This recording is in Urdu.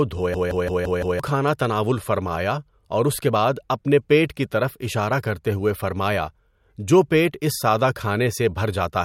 دھویا کھانا تناول فرمایا اور اس کے بعد اپنے پیٹ کی طرف اشارہ کرتے ہوئے فرمایا جو پیٹ اس سادہ کھانے سے بھر جاتا